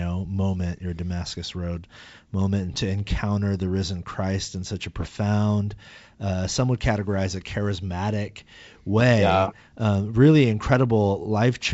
know moment your damascus road moment and to encounter the risen christ in such a profound uh, some would categorize a charismatic way yeah. uh, really incredible life